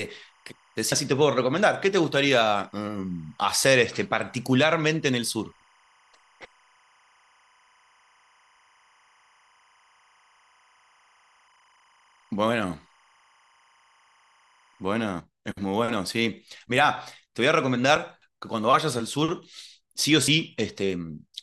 que- decime así te puedo recomendar. ¿Qué te gustaría mm, hacer este, particularmente en el sur? Bueno, bueno, es muy bueno, sí. Mirá, te voy a recomendar que cuando vayas al sur, sí o sí, este, mm,